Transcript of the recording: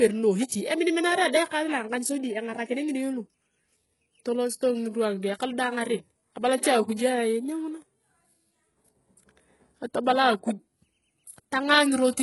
ibere nidio chichi eminiminarea ayong dang ekaas io angakan engarakinea ngide lu. Tulosioto ngiruwa engide kalu deng ngaren, abala cha ayong akujua nyonguna. Abala ayong akuj, tangaa ngirotin